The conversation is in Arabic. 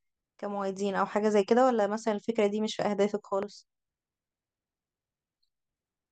كمعيدين أو حاجة زي كده ولا مثلا الفكرة دي مش في أهدافك خالص